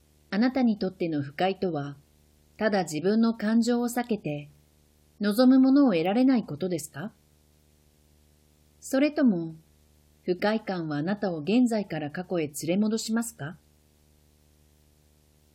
あなたにとっての不快とは、ただ自分の感情を避けて、望むものを得られないことですかそれとも、不快感はあなたを現在から過去へ連れ戻しますか